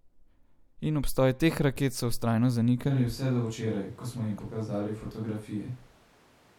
In obstoj teh raket so vztrajno zanikali vse do včeraj, ko smo jim pokazali fotografije.